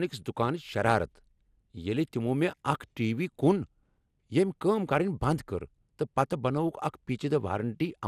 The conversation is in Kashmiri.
دکانٕچ شرارت ییٚلہ تمو مےٚ اکھ ٹی وی کوٚن ییٚمۍ کٲم کرنۍ بنٛد کٔر تہٕ پتہٕ بنٲوکھ اکہ پیچیدٕ وارنٹی